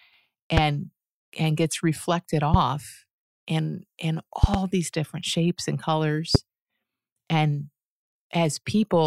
and and gets reflected off in in all these different shapes and colors. And as people